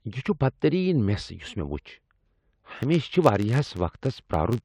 یہ چھٗ بدترین میس یٗس مے٘ وٗچھ ۔ ہمیشہٕ چھ ٗوارِیاہس وقتس پرارٗن